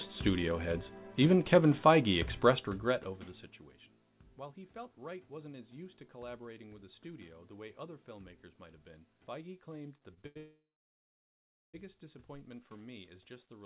studio heads, even Kevin Feige expressed regret over the situation. While he felt Wright wasn't as used to collaborating with a studio the way other filmmakers might have been, Feige claimed the biggest disappointment for me is just the